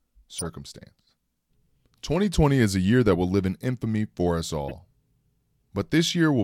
circumstance. 2020 is a year that will live in infamy for us all. But this year will